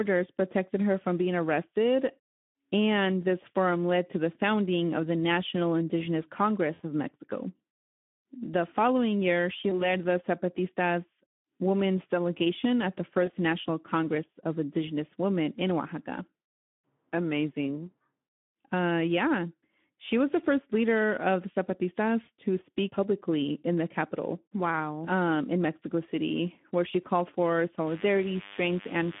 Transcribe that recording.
protected her from being arrested and this forum led to the founding of the National Indigenous Congress of Mexico. The following year, she led the Zapatistas women's delegation at the first National Congress of Indigenous Women in Oaxaca. Amazing. Uh, yeah. She was the first leader of the Zapatistas to speak publicly in the capital. Wow. Um, in Mexico City, where she called for solidarity, strength, and